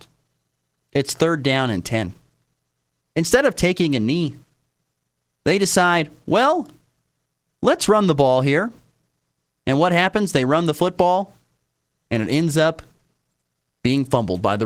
It's third down and 10. Instead of taking a knee, they decide, well, let's run the ball here. And what happens? They run the football, and it ends up being fumbled by the